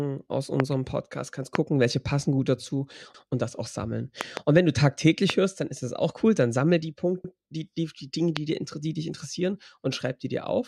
aus unserem Podcast. Kannst gucken, welche passen gut dazu und das auch sammeln. Und wenn du tagtäglich hörst, dann ist das auch cool. Dann sammel die, Punkt, die, die, die Dinge, die, dir, die dich interessieren und schreib die dir auf.